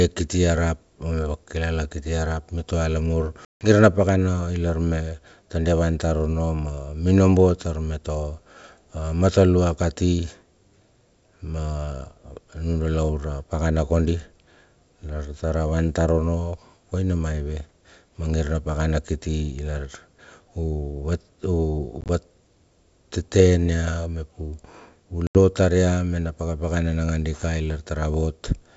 ye kiti ya rap akilala kiti ya rap mitua lamur nir napakana ilar me tar onno ma minobo tar me ta matalua kati ma nundala ura pakana kodi lar tar a van tar onno koina maiva. A ngir na pakana kiti ilar u vat u vat teten ya mep u lotar ia mena pakapakana nagandika ilar tar avot.